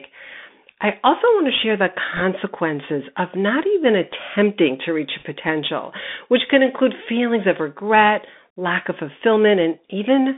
I also want to share the consequences of not even attempting to reach your potential, which can include feelings of regret, lack of fulfillment, and even